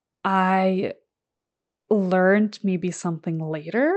I learned maybe something later.